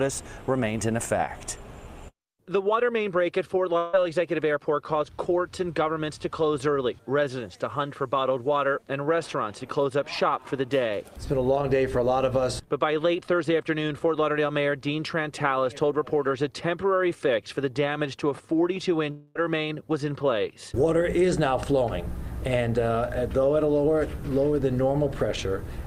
notice remains in effect. The water main break at Fort Lauderdale Executive Airport caused courts and governments to close early, residents to hunt for bottled water, and restaurants to close up shop for the day. It's been a long day for a lot of us. But by late Thursday afternoon, Fort Lauderdale Mayor Dean Trantalis told reporters a temporary fix for the damage to a 42-inch water main was in place. Water is now flowing and uh, though at a lower lower than normal pressure